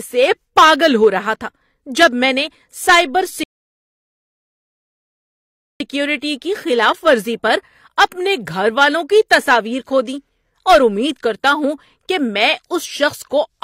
سے پاگل ہو رہا تھا جب میں نے سائبر سیکیورٹی کی خلاف ورزی پر اپنے گھر والوں کی تصاویر کھو دیں اور امید کرتا ہوں کہ میں اس شخص کو